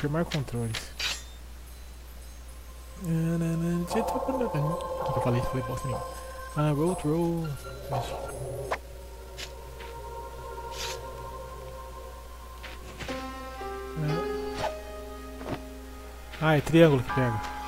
confirmar controles. Tá o né? que, que eu falei? falei bosta nenhuma. Ah, roll, roll. Ah. ah, é triângulo que pega.